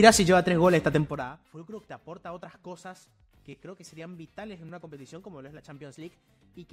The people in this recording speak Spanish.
lleva tres goles esta temporada, Fulcrux te aporta otras cosas que creo que serían vitales en una competición como lo es la Champions League y que